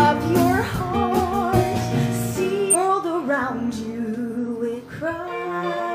around you it cries.